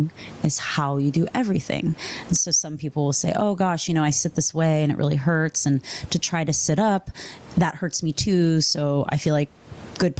is how you do everything. And so some people will say, oh gosh, you know, I sit this way and it really hurts. And to try to sit up, that hurts me too. So I feel like good